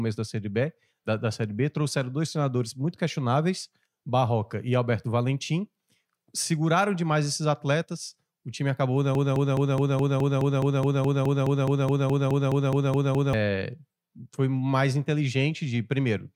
começo da Série B, da, da Série B trouxeram dois treinadores muito questionáveis, Barroca e Alberto Valentim, seguraram demais esses atletas, o time acabou não é, foi mais inteligente de primeiro